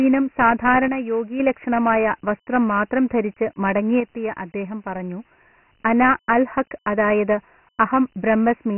സാധാരണ യോഗീലക്ഷണമായ വസ്ത്രം മാത്രം ധരിച്ച് മടങ്ങിയെത്തിയ അദ്ദേഹം പറഞ്ഞു അന അൽ ഹഖ് അതായത് അഹം ബ്രഹ്മസ്മി